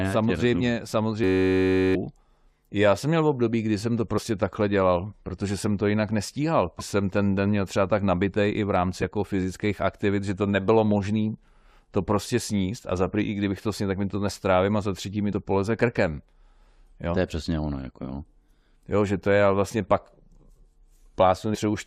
ne, samozřejmě, samozřejmě Já jsem měl v období, kdy jsem to prostě takhle dělal, protože jsem to jinak nestíhal, jsem ten den měl třeba tak nabitej i v rámci jako fyzických aktivit, že to nebylo možné to prostě sníst a za prý, i kdybych to sněl, tak mi to nestrávím a za třetí mi to poleze krkem. Jo? To je přesně ono. Jako, jo. jo, že to je ale vlastně pak plásnu, spotřebu